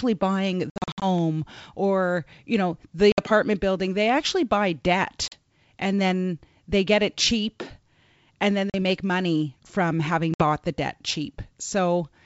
buying the home or, you know, the apartment building. They actually buy debt and then they get it cheap and then they make money from having bought the debt cheap. So,